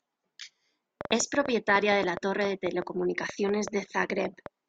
Es propietaria de la torre de telecomunicaciones de Zagreb.